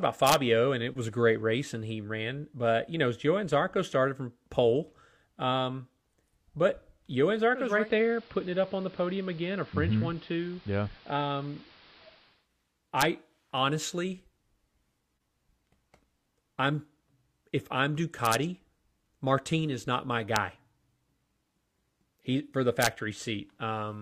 about Fabio, and it was a great race, and he ran. But, you know, Johann Zarco started from pole. Um, but Johann Zarco's right there, putting it up on the podium again, a French mm-hmm. one, too. Yeah. Um, I honestly, I'm, if I'm Ducati, Martin is not my guy. He for the factory seat. Um,